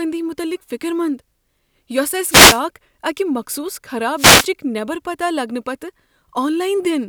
بندی مٗتعلق فِکر مند، یۄسہٕ اسہِ گراک اكہِ مخصوص خراب بیچكۍ نیبر پتاہ لگنہٕ پتہٕ آن لاین دِن۔